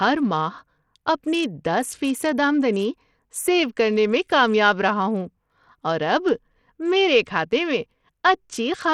ہر ماہ اپنی دس فیصد آمدنی سیو کرنے میں کامیاب رہا ہوں اور اب میرے کھاتے میں اچھی